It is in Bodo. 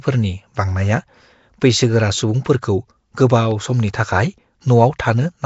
जाथायफोरनि बांनाया बैसोगोरा सुबुंफोरखौ गोबाव समनि थाखाय न'आव थानो